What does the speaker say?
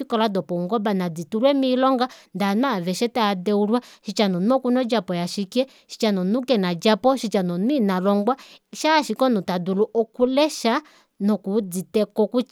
dopaungoba nadi tulwe moilonga ndee ovanhu aveshe tava deulwa kutya nee omunhu okuna ondjapo yashike shitya nee omunhu kena odjapo shitya nee omunhu inalongwa shaashike omunhu tadulu okulesha nokuuditeko kutya